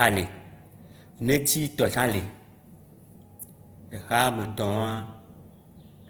xa le, neti tɔ tsã le, exa ametɔ̃ wã